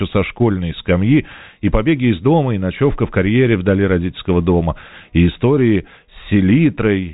со школьной скамьи, и побеги из дома, и ночевка в карьере вдали родительского дома, и истории с селитрой,